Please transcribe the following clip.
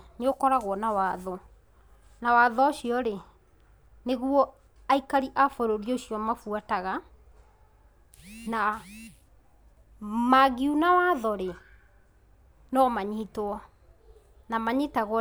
nĩũkoragwo na watho na watho ũcio rĩ nĩguo aikari abũrũri ũcio mafuataga na mangiũna watho rĩ nomanyitwo, namanyitagwo